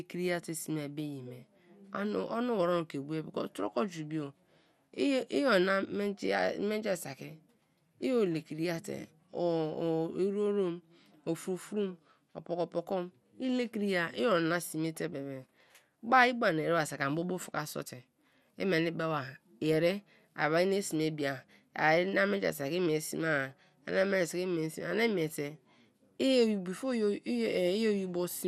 lekri ya te sme be ye me ani onuwarunu ke bio because troko ju bio iona menji saki i-o lekri ya te oirorom o fro from opoko ko pokom i lekri ya i-ona sme te be be, ba i bo ani ereba saki ani ba bufka sote imeni be ba yeri a bai ne sme bia, ina menji saki i mie sme a ina menji saki i mie sme a ani meite before i oyio